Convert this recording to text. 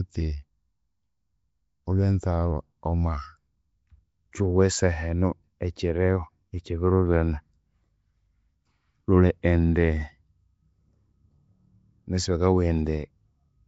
kutse olhwenzarwa omwakyihugho esaha enu, ekyirihu ekyebiro binu. Lhuli indi, ghunasi bakabugha indi